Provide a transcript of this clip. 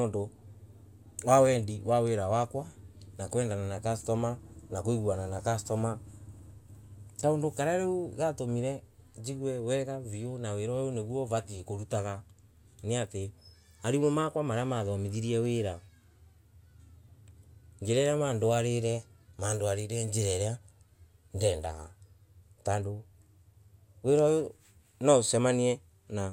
nondwa wendi wa wira wakwa na kwendana na customer na kuiguana na customer, kando kariariugatomire njigue wega viu na wira uyo niguo vatia korutaga ni ati arimo makwa aria mathomithirie wira njira ira mandwarithirie mandwarire njira iria ndendaga, tandowira uyo nwa usemanie na